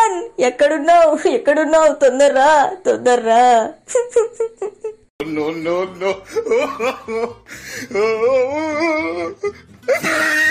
ఎక్కడున్నావు ఎక్కడున్నావు తొందర్రా తొందర్రా no,